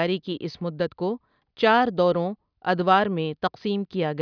نگاری کی اِس مدت کو چار دوروں اَدوار میں تقسیم کیا